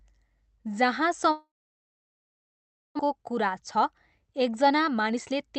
जहाँसम्म कुरा छ, एकजना मानिसले